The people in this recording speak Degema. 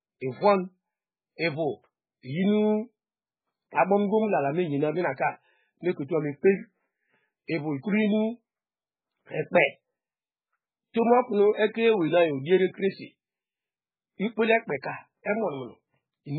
ivuon ivu iyinu abomu wom lala menyena minaka eketu ekper ivukru yin ekpe tono komu ekein eremna odene krese ikpola ekpeka emonmunu